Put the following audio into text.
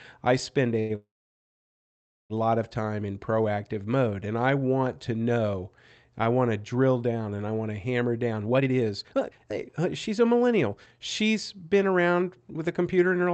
I spend a lot of time in proactive mode, and I want to know I want to drill down and I want to hammer down what it is. Well, hey, uh, she's a millennial. She's been around with a computer in her